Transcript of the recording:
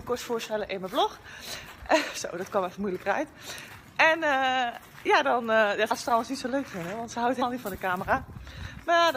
kort voorstellen in mijn vlog. zo, dat kwam even moeilijk uit. En ja, dan dat eh, gaat ze trouwens niet zo leuk vinden, want ze houdt helemaal niet van de camera. Maar